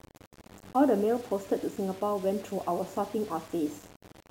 all the mail posted to Singapore went through our sorting office